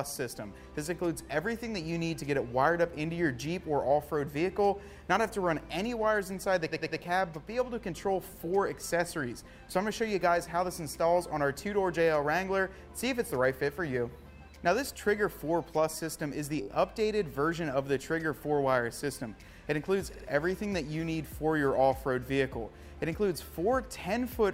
system. This includes everything that you need to get it wired up into your Jeep or off-road vehicle, not have to run any wires inside the cab, but be able to control four accessories. So I'm going to show you guys how this installs on our two-door JL Wrangler, see if it's the right fit for you. Now this Trigger 4 Plus system is the updated version of the Trigger 4-wire system. It includes everything that you need for your off-road vehicle. It includes four 10-foot